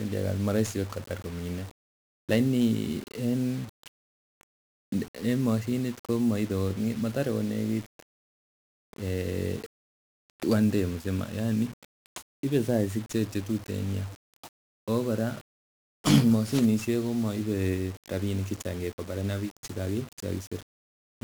twendi acres komooroisi ot kotar komine lakini en moshinit ko moibe ot motore ot negit one day mzima yani ibe saishek che tuten nyaa, ago kora moshinishek komoibe rabinik chechang ingecompearen ak biik che kakisir,